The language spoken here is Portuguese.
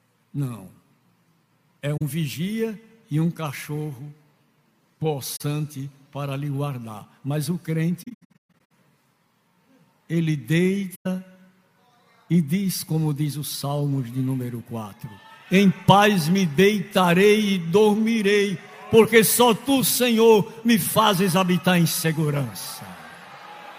Não. É um vigia e um cachorro possante para lhe guardar. Mas o crente, ele deita e diz como diz o Salmos de número 4: Em paz me deitarei e dormirei, porque só tu, Senhor, me fazes habitar em segurança.